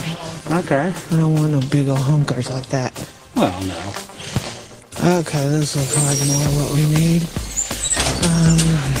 Okay. I don't want no big old hunkers like that. Well, no. Okay, this looks like more what we